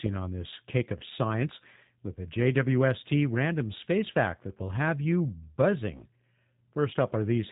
on this cake of science with a JWST random space fact that will have you buzzing. First up are these